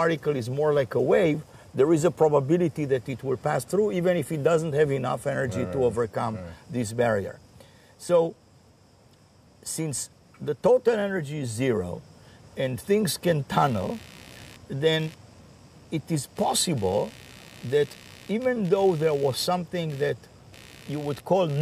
particle is more like a wave, there is a probability that it will pass through, even if it doesn't have enough energy right. to overcome right. this barrier. So since the total energy is zero and things can tunnel, then it is possible that even though there was something that you would call